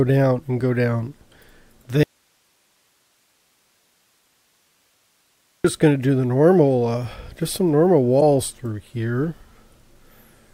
down and go down there just going to do the normal, uh, just some normal walls through here.